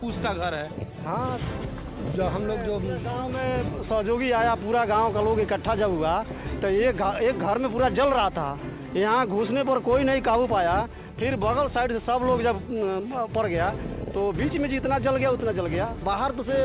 पूस का घर है हाँ जो हम लोग जो गांव में सहयोगी आया पूरा गांव का लोग इकट्ठा जब हुआ तो एक एक घर में पूरा जल रहा था यहाँ घुसने पर कोई नहीं काबू पाया फिर बगल साइड से सब लोग जब पड़ गया तो बीच में जितना जल गया उतना जल गया बाहर तो से